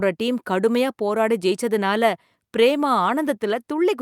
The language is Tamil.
டீம் கடுமையா போராடி ஜெயிச்சதுனால பிரேமா ஆனந்தத்துல துள்ளி